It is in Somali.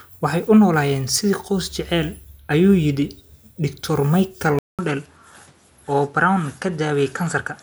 Waxay u noolaayeen sidii qoys jacayl, ayuu yidhi Dr. Michael Modell, oo Browne ka daweeyay kansarka.